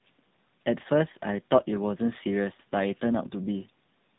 at first I thought it wasn't serious but it turned out to be